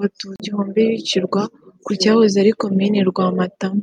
abatutsi Gihombo bicirwa ku cyahoze ari Komine Rwamatamu